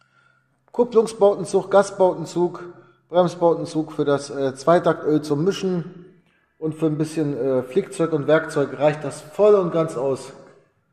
Kupplungsbautenzug, Gasbautenzug, Bremsbautenzug für das äh, Zweitaktöl zum Mischen und für ein bisschen äh, Flickzeug und Werkzeug reicht das voll und ganz aus.